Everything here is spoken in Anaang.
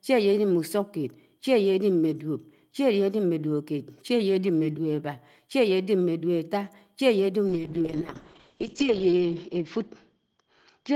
yé Itá, Ikié elip mé Itiáitá. Ikié yé Ináṉ, Ikié yé elip m̱é dúop. Ikié yé Itión, Ikié yé elip mé dúokéd. Ikié yé Itiókéd, Ikié yé elip me dúoebá. Ikié yé Itiábá, Ikié yé elip mé duoéttá. Ikié yé Itiáitá, Ikié yé elip ḿe duoénán. Ikié yé usúked, Ikié yé efúd. Ikié